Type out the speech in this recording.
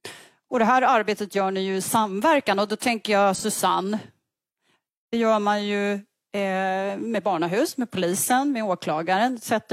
Och det här arbetet gör ni ju i samverkan och då tänker jag Susanne, det gör man ju eh, med barnahus, med polisen, med åklagaren etc.